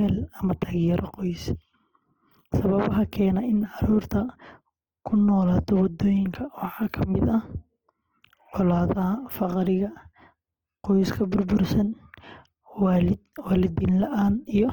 ama taageero qoys. Sababaha keena in carruurtu ku noolaatay waddooyinka waxaa ka mid ah colaadaha, faqriga, qoysaska burbursan, waalidiin la’aanta, iyo